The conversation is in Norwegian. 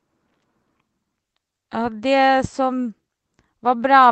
Det som var bra,